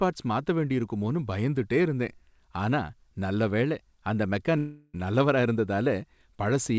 parts மாத்த வேண்டியிருக்குமோன்னு பயந்துட்டே இருந்தேன், ஆனா நல்ல வேள அந்த மெக்கானிக் நல்லவரா இருந்ததால பழசையே